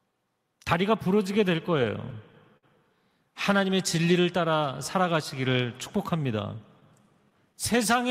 다리가 부러지게 될 거예요. 하나님의 진리를 따라 살아가시기를 축복합니다. 세상의